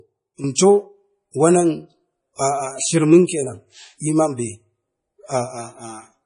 moco wanak, aa tlurumin kenan yiman be aaa